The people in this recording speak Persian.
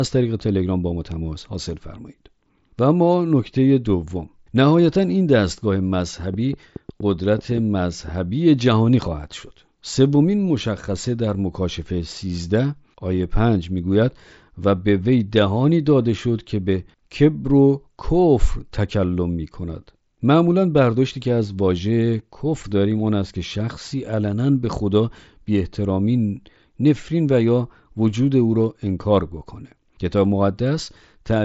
از طریق تلگرام با ما تماس حاصل فرمایید و اما نکته دوم نهایتا این دستگاه مذهبی قدرت مذهبی جهانی خواهد شد سومین مشخصه در مکاشفه 13 آیه پنج میگوید و به وی دهانی داده شد که به کبر و کفر تکلم می کند معمولا برداشتی که از واژه کفر داریم اون است که شخصی علنا به خدا بی احترامی نفرین و یا وجود او را انکار بکنه کتاب مقدس